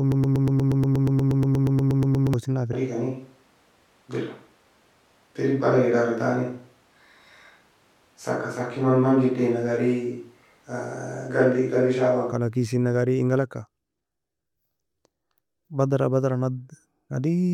osenanga firgikani. Engir tripa'alag e darintani suka suki man man gindayn agari gali gali shafa disien agari enga alagka badra badra nud nadiefa